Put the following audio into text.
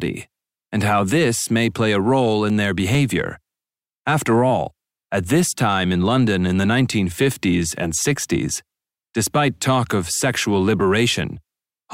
and how this may play a role in their behavior. After all, at this time in London in the 1950s and 60s, despite talk of sexual liberation,